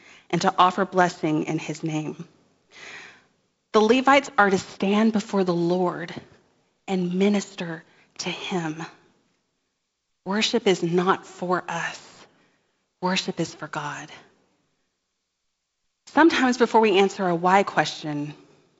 and to offer blessing in his name." The Levites are to stand before the Lord and minister to him. Worship is not for us, worship is for God. Sometimes before we answer a why question,